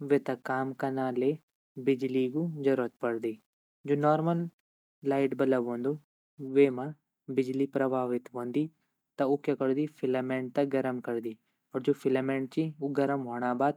वेता काम कना ले बिजली ग ज़रूरत पडदी जू नार्मल लाइट बल्ब वंदु वेमा बिजली प्रभावित वंदी त ऊ क्या करदी फ़िलामेंट त गरम करदी और जू फ़िलामेंट ची ऊ गरम वोणा बाद